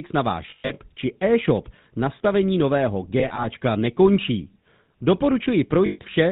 na váš web či e-shop nastavení nového GAčka nekončí. Doporučuji projít vše,